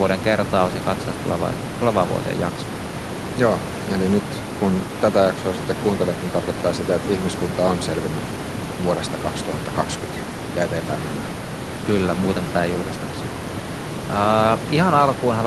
vuoden kertaus ja katsaus tulevaan, tulevaan vuoteen jakso. Joo, eli nyt kun tätä jaksoa sitten kuuntelet, niin tarkoittaa sitä, että ihmiskunta on selvinnyt vuodesta 2020 ja eteenpäin mennään. Kyllä, muuten tätä ei julkaista siis. Äh, ihan alkuun